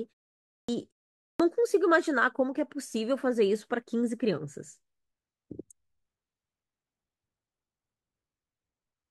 E não consigo imaginar como que é possível fazer isso para quinze crianças.